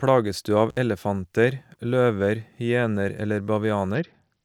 Plages du av elefanter , løver , hyener eller bavianer?